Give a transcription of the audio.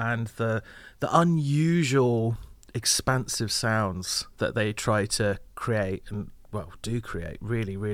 and the the unusual expansive sounds that they try to create and well do create really really